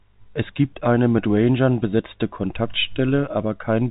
Es gibt eine mit Rangern besetzte Kontaktstelle, aber kein